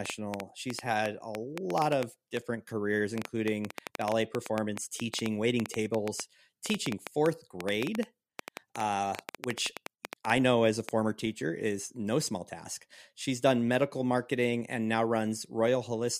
International. She's had a lot of different careers, including ballet performance, teaching, waiting tables, teaching fourth grade, uh, which I know as a former teacher is no small task. She's done medical marketing and now runs Royal Holistic